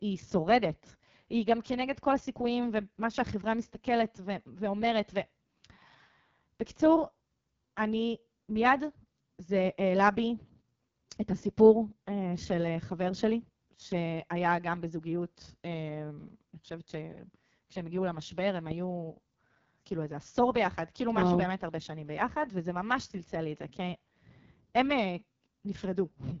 שורדת. היא גם כנגד כל הסיכויים, ומה שהחברה מסתכלת ו- ואומרת, ו... בקיצור, אני מיד, זה העלה אה, בי את הסיפור אה, של אה, חבר שלי, שהיה גם בזוגיות, אני חושבת שכשהם הגיעו למשבר, הם היו כאילו איזה עשור ביחד, כאילו וואו. משהו באמת הרבה שנים ביחד, וזה ממש צלצל לי את זה, כי הם נפרדו.